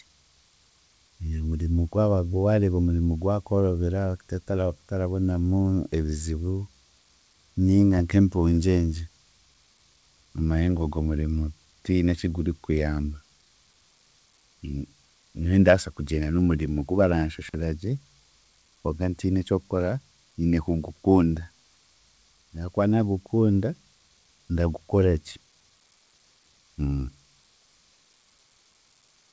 omurimo gwaba waareeba omurimo gwakworobera otara otarabonamu ebizibu ninga nk'empungyengye, omanye ngu ogwo murimo tihiine eki gurikukuyamba, nyowe ndaasa kugyenda n'omurimo ogu baranshashuragye konka ntiine eky'okukora nyine kugukunda ahaakuba naagukunda, ndagukoragye